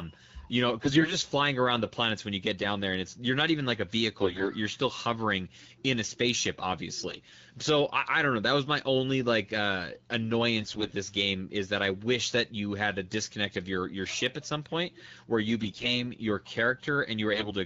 you know because you're just flying around the planets when you get down there and it's you're not even like a vehicle you're you're still hovering in a spaceship obviously so i, I don't know that was my only like uh, annoyance with this game is that i wish that you had a disconnect of your your ship at some point where you became your character and you were able to